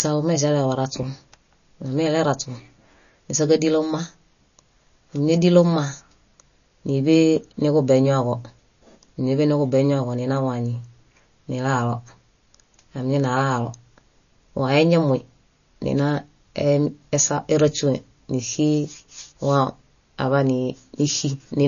Esaḃumeĵale baraśu. Amileraśu, nísakadilo mma, ámiñadilo mma níḃe niġubeñuwaġo, ninau wañinilalo. Amiñaini alalo wão eñamuy, nina éraśuenixi wão, aḃaan níxi,